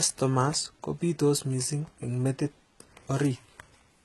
kopitos mising' eng' metit orit